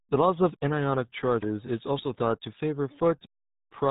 The loss of anionic charges is also thought to favor foot process